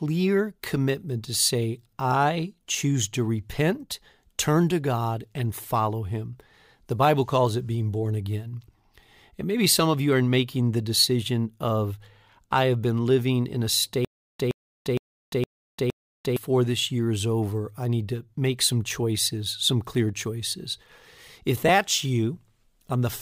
clear commitment to say, I choose to repent, turn to God, and follow Him. The Bible calls it being born again. And maybe some of you are making the decision of I have been living in a state before this year is over, I need to make some choices, some clear choices. If that's you on the